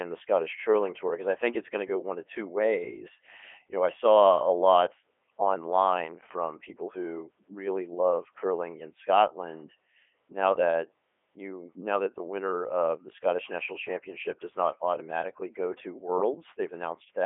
and the Scottish Curling Tour? Because I think it's going to go one of two ways. You know, I saw a lot online from people who really love curling in Scotland. Now that you now that the winner of the Scottish National Championship does not automatically go to Worlds, they've announced